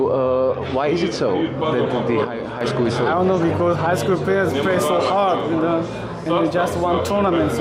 uh, why is it so that the high, high school is so? I don't know because high school players play so hard, you know, and they just one tournaments,